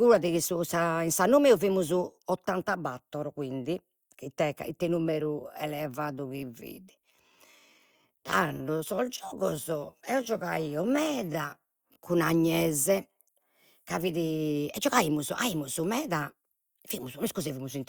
figuradi chi su sa in s'annu meu fimus ottantabattor, quindi ite numeru elevadu chi fit, tando sos giogos, eo giogaio meda cun Agnese, ca fit, e giogaimus, aimus meda, fimus, no isco si fimus